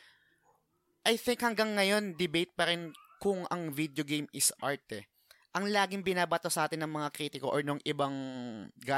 I think hanggang ngayon debate pa rin kung ang video game is art eh. Ang laging binabato sa atin ng mga kritiko or ng ibang